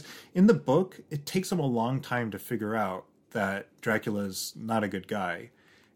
in the book it takes him a long time to figure out that Dracula is not a good guy,